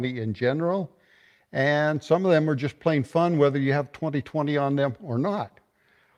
in general, and some of them are just plain fun, whether you have 2020 on them or not.